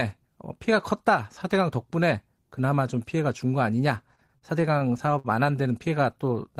어, 피해가 컸다. 사대강 덕분에 그나마 좀 피해가 준 거 아니냐. 사대강 사업 안 한 데는 피해가 또